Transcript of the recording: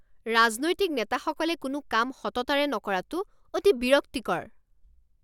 ৰাজনৈতিক নেতাসকলে কোনো কাম সততাৰে নকৰাটো অতি বিৰক্তিকৰ